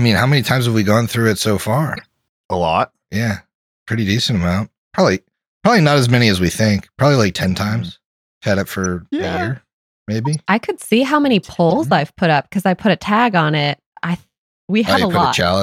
mean, how many times have we gone through it so far? A lot. Yeah, pretty decent amount. Probably, probably not as many as we think. Probably like ten times. Mm. Had it for yeah. a year, maybe. I could see how many polls I've put up because I put a tag on it. I we oh, have oh, a lot. A chalice.